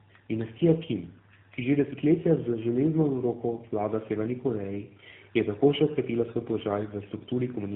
Dinastija Kim, ki že desetletja z železno roko vlada Severni Koreji, je tako še okrepila svoj položaj v strukturi